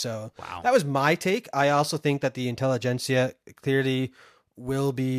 So wow. that was my take. I also think that the Intelligencia clearly will be